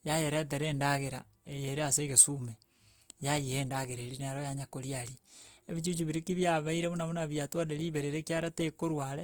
yaeretera endagera, eye ere ase egesume, yayea endagera eri nero yanya koria aria, ebichuchu biria ki biabeire buna buna biatwarire riberera ekiagera tekorwa are